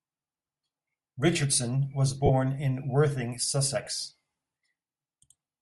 Richardson was born in Worthing, Sussex.